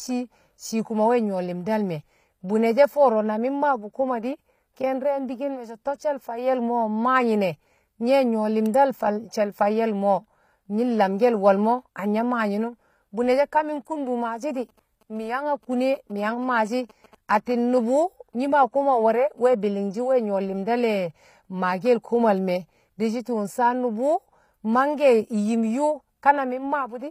shii kuma we̱ nyṵwe̱ li̱mdal me̱ bṵne̱ she̱ fo̱o̱ro̱ na mi mmaabṵ koma di̱ ke̱e̱shi ndi̱re̱ yang bikel me̱ so̱ to̱ she̱l fayye mo̱ mmaa nyi̱ne̱ nji̱ we̱ nyṵwo̱ li̱mdal she̱l fayye̱l mo̱, nyi mlamke̱l wo̱lmo̱ anya maa yi̱nṵm bune̱ she̱ ka mi̱nkur bṵ maashi̱ di̱ mi̱ yanga kune mi̱ mmaashi atti̱n nṵbṵ nyi̱ maa koma ware we bi̱li̱ngshi we̱ nyṵwo̱ li̱mda le̱ maake̱l komal me̱, di̱shi̱ tu̱ sa nubṵ manke̱ yim yṵṵ ka na mi̱ mmaabṵ di